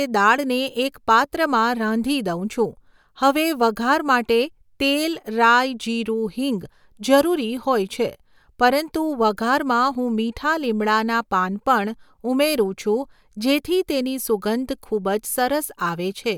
દાળને એક પાત્રમાં રાંધી દઉં છું, હવે વઘાર માટે તેલ રાઈ જીરું હીંગ જરૂરી હોય છે, પરંતુ વઘારમાં હું મીઠા લીંબડાના પાન પણ ઉમેરું છું જેથી તેની સુગંધ ખૂબ જ સરસ આવે છે